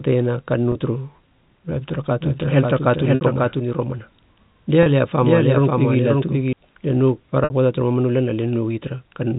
kateiena kannou turu laip tara katuun, tara helt tara katuun romana. Lie, lia pama lie ron kuigi latu lie noug para poata turu mamanu lan lie noug tara kannou